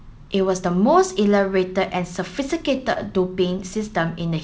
it was the most elaborated and sophisticated doping system in the